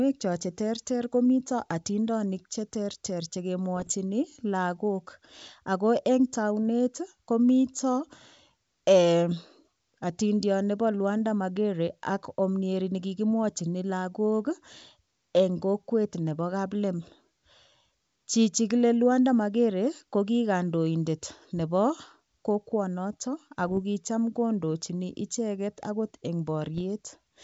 cho cheterter komito atindonik cheterter chekemwochini lakok ako eng' taunet komito atindiot nebo Lwanda Magere ak omnieri nekikochini lakok eng' kokwet nebo kaplem chichi kile Lwanda Magere ko ki kandoindet nebo kokwonotilo ako kicham kondochini icheget akot eng' boriet